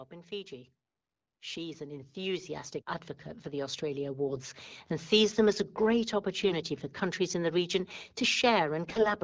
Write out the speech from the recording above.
in Fiji. She's an enthusiastic advocate for the Australia Awards and sees them as a great opportunity for countries in the region to share and collaborate